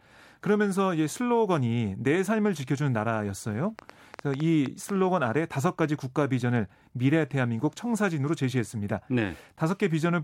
그러면서 이 슬로건이 내 삶을 지켜주는 나라였어요. 그래서 이 슬로건 아래 다섯 가지 국가 비전을 미래 대한민국 청사진으로 제시했습니다. 네. 다섯 개 비전을